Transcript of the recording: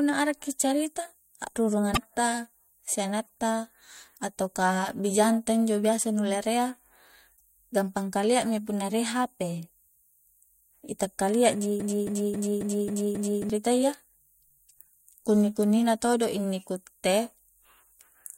punna arakki carita a'rurung anak ta, sianak ta, atau ka bijang tainjo biasa nu lere a gampang kalia mi punna rie hape itak kalia ji caritayya kinni-kunni na todo inni ku itte